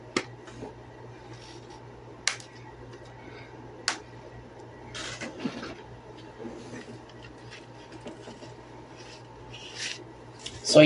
So